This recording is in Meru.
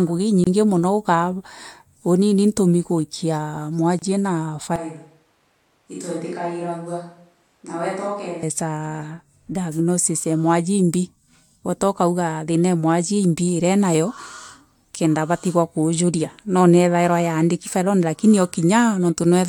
ngugi inyinge mono uuni ini ntumi kuikia muajie na file. Itwatokaeragua na weota ukaoleza diagnosis e mwajie imbi weeta ukauga thiina e mwajie imbi iria aenayo kenda batigwa kuujuria niathirwa yaandiki firone lakini okinya niuntu